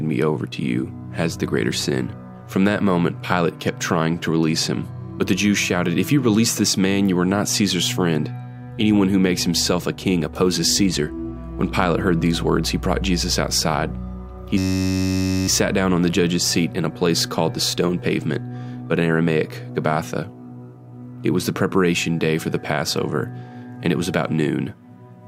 me over to you has the greater sin. From that moment, Pilate kept trying to release him. But the Jews shouted, If you release this man, you are not Caesar's friend. Anyone who makes himself a king opposes Caesar. When Pilate heard these words, he brought Jesus outside he sat down on the judge's seat in a place called the stone pavement, but in Aramaic, Gabbatha. It was the preparation day for the Passover, and it was about noon.